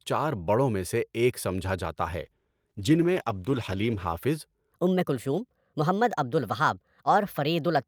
چار بڑوں میں سے ایک سمجھا جاتا ہے جن میں Abdel Halim Hafez, Umm Kulthum, Mohammed Abdel Wahab اور فرید